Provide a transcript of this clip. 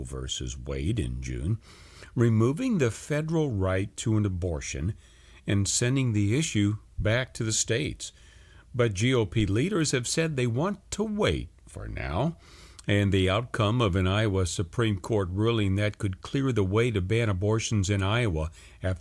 v. Wade in June removing the federal right to an abortion and sending the issue back to the states. But GOP leaders have said they want to wait for now, and the outcome of an Iowa Supreme Court ruling that could clear the way to ban abortions in Iowa after